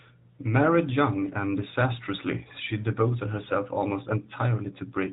Married young, and disastrously, she devoted herself almost entirely to bridge.